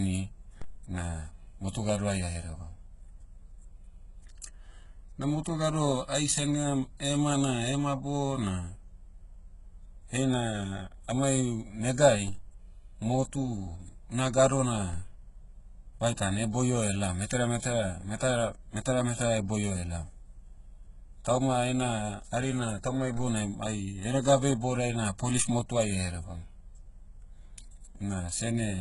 Doini, na, motu gadoai aherevam. Na motu gado ai seneam ema na ema bona, heina, amai negai, motu, na gado na, vaitan boio elaom. Metere metere- metaira- metaira metaira boio elaom. Tauma aina, hari na tauma ibounai mai eregabe iboudai na polis motuai herevam. Na sene